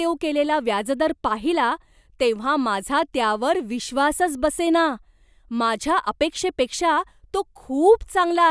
देऊ केलेला व्याजदर पाहिला तेव्हा माझा त्यावर विश्वासच बसेना! माझ्या अपेक्षेपेक्षा तो खूप चांगला